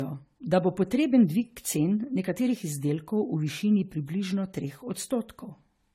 da bo potreben dvig cen nekaterih izdelkov v višini približno treh odstotkov.